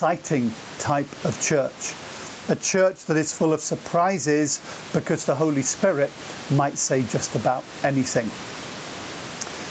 exciting type of church, a church that is full of surprises because the Holy Spirit might say just about anything.